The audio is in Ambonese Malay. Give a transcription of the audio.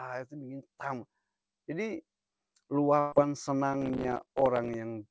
itu begini tamba jadi, luapan senangnya orang yang